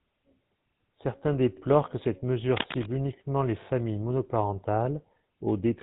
Certains déplorent que cette mesure cible uniquement les familles monoparentales, au